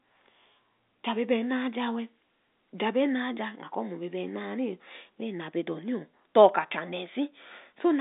ja be bi anaa jah wel jah be naa we ga kɔ̃ mo be bi a bi anna bodini otor ka cha nee si